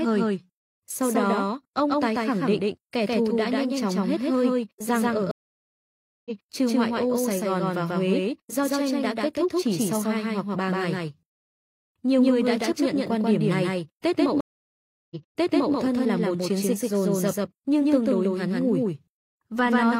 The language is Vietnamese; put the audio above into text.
hết hơi. Sau đó, ông tái khẳng định kẻ thù đã nhanh chóng hết hơi, rằng ở trừ ngoại ô Sài Gòn và Huế, giao tranh đã kết thúc chỉ sau 2 hoặc 3 ngày. Nhiều người đã chấp nhận quan điểm này, Tết Mậu Thân là một chiến dịch dồn dập nhưng tương đối ngắn ngủi. Và nó